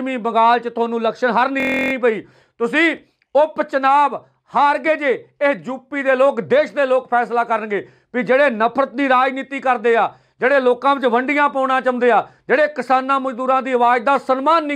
ਬੰਗਾਲ 'ਚ ਤੁਹਾਨੂੰ ਲਕਸ਼ਣ ਹਰ ਨਹੀਂ ਪਈ ਤੁਸੀਂ ਉਪ ਚਨਾਬ ਹਾਰ ਗਏ ਜੇ ਇਹ ਯੂਪੀ ਦੇ ਲੋਕ ਦੇਸ਼ ਦੇ ਲੋਕ ਫੈਸਲਾ ਕਰਨਗੇ ਵੀ ਜਿਹੜੇ ਨਫ਼ਰਤ ਦੀ ਰਾਜਨੀਤੀ ਕਰਦੇ ਆ ਜਿਹੜੇ ਲੋਕਾਂ ਵਿੱਚ ਵੰਡੀਆਂ ਪਾਉਣਾ ਚਾਹੁੰਦੇ ਆ ਜਿਹੜੇ ਕਿਸਾਨਾਂ ਮਜ਼ਦੂਰਾਂ ਦੀ ਆਵਾਜ਼ ਦਾ ਸਨਮਾਨ ਨਹੀਂ